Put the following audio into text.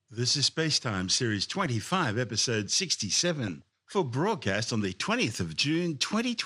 This is Spacetime Series 25, Episode 67, for broadcast on the 20th of June